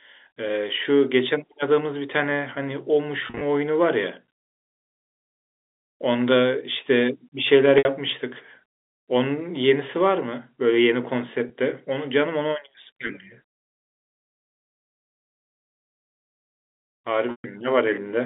Ee, şu geçen oynadığımız bir tane hani o mu şu mu oyunu var ya. Onda işte bir şeyler yapmıştık. Onun yenisi var mı? Böyle yeni konsepte. Onu canım onu oynayasım gelmiyor. Harbi mi? Ne var elinde?